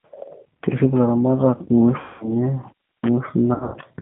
Kerip laramatak inguesin enye nguesin napiii